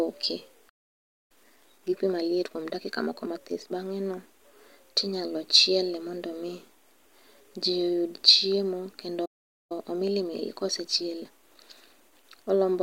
iboke gi pi maliet kuom dakika moko matin. Bang'eno, tinyalo chiele mondo mi ji oyud chiemo. Kendo omilimili kosechiele, olombo